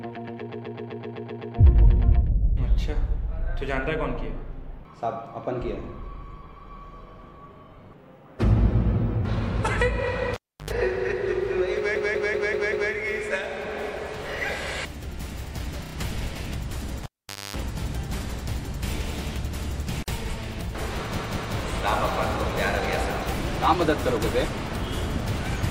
अच्छा तो जानता है कौन किया साहब अपन किया है क्या मदद करोगे बे